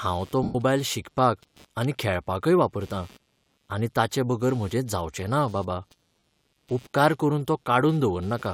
हांव तो मोबायल शिकपाक आनी खेळपाकय वापरतां आनी ताचेबगर म्हजें जावचेंना, बाबा. उपकार करून तो काडून दवर नाका.